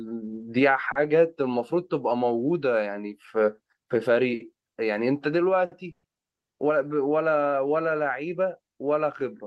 دي حاجات المفروض تبقى موجودة يعني في في فريق يعني انت دلوقتي ولا ولا ولا لعيبة ولا خبرة